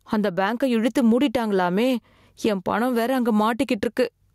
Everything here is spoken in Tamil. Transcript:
அந்த பேங்க இழுத்து மூடிட்டாங்களாமே? என் பணம் வேற அங்க மாட்டிகிட்டு இருக்கு